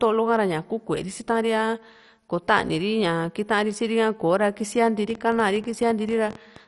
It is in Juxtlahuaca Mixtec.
tólo ka rá ña ku ku´e ri si taan ri a kotaniri ña kitari siri ka kò´o ra kisiantii ri kana ri kisiantiri ra